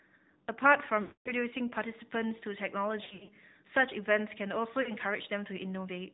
apart from introducing participants to technology such events can also encourage them to innovate